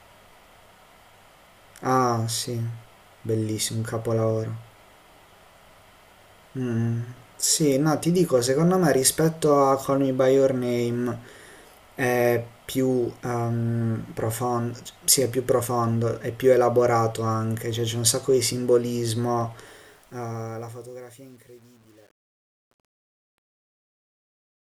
Ah, sì, bellissimo, un capolavoro. Mm, Sì, no, ti dico, secondo me rispetto a Call Me By Your Name è più profondo, sì, è più profondo, è più elaborato anche, cioè c'è un sacco di simbolismo, eh, la fotografia è incredibile, come in Call Me By Your Name, per carità, però...